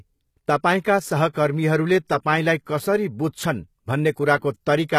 तपाईँका सहकर्मीहरूले तपाईँलाई कसरी बुझ्छन् भन्ने कुराको तरिका